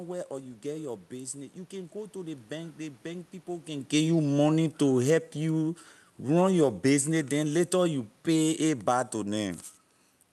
or you get your business you can go to ley bank ley bank people can give you money to help you run your business then later you pay a back to neh